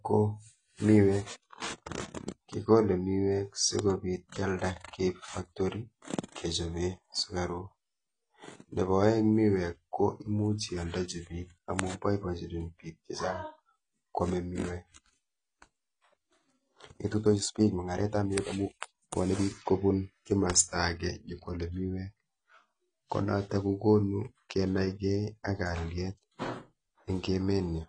ko miwek. Kikole miwek sikobit kyalda keip factory kechope sukaruk nepo oeng miwek ko imuch ioldochi biik amu boibochin biik chechang kwome miwek. Ituitos bich mung'aretap miwek amu bwone biik kobun kimaswek ake nyikwole miwek ko noto kokonu kenaikei ak kalyet eng emenyo.